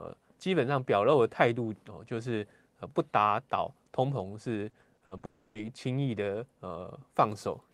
基本上表露的态度哦，就是呃不打倒通膨是。呃，不会轻易的呃放手